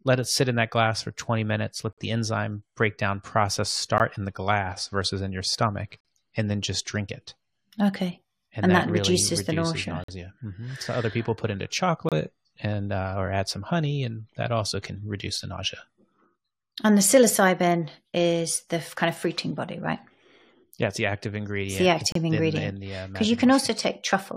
let it sit in that glass for 20 minutes, let the enzyme breakdown process start in the glass versus in your stomach, and then just drink it. Okay. And, and that, that really reduces, reduces, the nausea. nausea. Mm-hmm. So other people put into chocolate and uh, or add some honey, and that also can reduce the nausea. And the psilocybin is the kind of fruiting body, right? Yeah, it's the active ingredient. It's the active ingredient. Uh, because in, in uh, you can also take truffles,